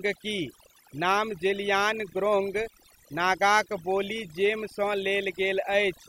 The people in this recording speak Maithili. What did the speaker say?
नताङ्गकी' नाम ज़ेलियानग्रोङ्ग नागाक बोली जेमसँ लेल गेल अछि।